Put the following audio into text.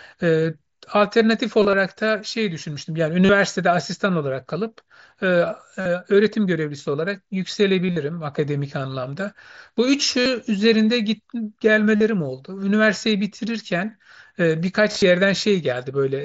Ee, Alternatif olarak da şey düşünmüştüm. Yani üniversitede asistan olarak kalıp e, e, öğretim görevlisi olarak yükselebilirim akademik anlamda. Bu üçü üzerinde git, gelmelerim oldu. Üniversiteyi bitirirken e, birkaç yerden şey geldi böyle